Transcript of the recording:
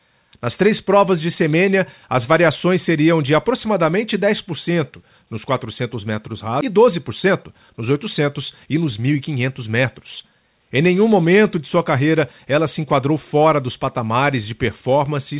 Nas três provas de Semênia, as variações seriam de aproximadamente 10% nos 400 metros rasos e 12% nos 800 e nos 1.500 metros. Em nenhum momento de sua carreira ela se enquadrou fora dos patamares de performance